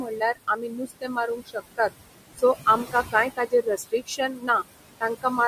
म्हणल्यार आमी नुस्तें मारूंक शकतात सो आमकां कांय ताजेर रस्ट्रिक्शन ना तांकां